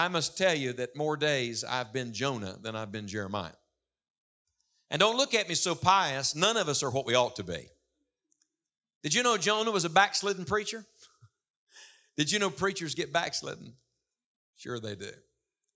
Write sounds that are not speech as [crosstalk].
I must tell you that more days I've been Jonah than I've been Jeremiah. And don't look at me so pious, none of us are what we ought to be. Did you know Jonah was a backslidden preacher? [laughs] Did you know preachers get backslidden? Sure, they do.